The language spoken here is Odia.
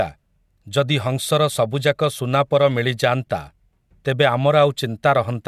ଯଦି ହଂସର ସବୁଯାକ ସୁନାପର ମିଳିଯାଆନ୍ତା, ତେବେ ଆମର ଆଉ ଚିନ୍ତା ରହନ୍ତାନି